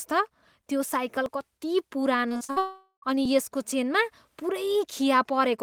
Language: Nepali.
त, त्यो साइकल कति पुरानो छ अनि यसको चेनमा पुरै खिया परेको